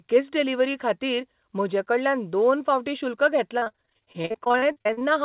एकेच डिलिव्हरी खातीर म्हजेकडल्यान दोन फावटीं शुल्क घेतलां हें कळ्ळें तेन्ना